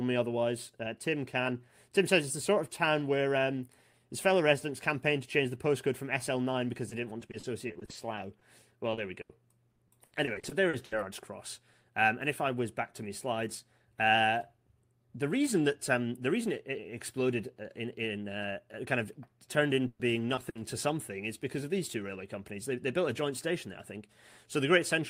me otherwise? Uh, Tim can. Tim says it's the sort of town where um, his fellow residents campaigned to change the postcode from SL9 because they didn't want to be associated with Slough. Well, there we go. Anyway, so there is Gerard's Cross. Um, and if I whiz back to my slides, uh, the reason that um, the reason it, exploded uh, in in uh, kind of turned into being nothing to something is because of these two railway companies. They, they built a joint station there, I think. So the Great Central